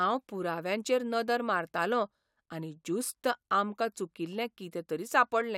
हांव पुराव्यांचेर नदर मारतालों आनी ज्युस्त आमकां चुकील्लें कितें तरी सांपडलें.